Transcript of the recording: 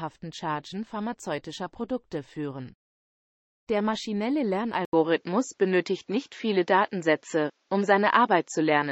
Chargen pharmazeutischer Produkte führen. Der maschinelle Lernalgorithmus benötigt nicht viele Datensätze, um seine Arbeit zu lernen,